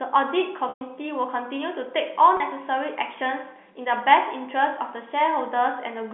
the audit committee will continue to take all necessary actions in the best interest of the shareholders and the